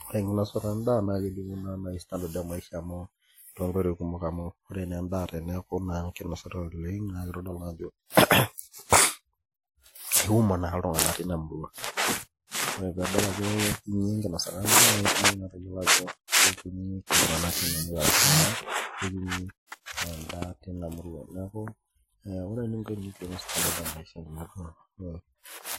Ore enkonosata en'daa naa kelimu naa nai standard e maisha amu tongoitoi kumok amu ore naa en'daa teniaku naa keinositai oleng' naa keitodolu naa ajo kumok naa iltung'ana teina murua ore paa kuti enkinosata en'daa tayiolo naa ajo kuti iltung'ana teina murua niaku